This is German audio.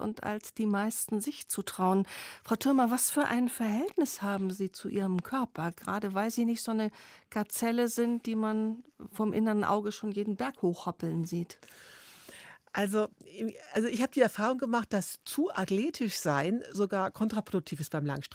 und als die meisten sich zutrauen. Frau Thürmer, was für ein Verhältnis haben Sie zu Ihrem Körper, gerade weil Sie nicht so eine Gazelle sind, die man vom inneren Auge schon jeden Berg hochhoppeln sieht? Also, also ich habe die Erfahrung gemacht, dass zu athletisch sein sogar kontraproduktiv ist beim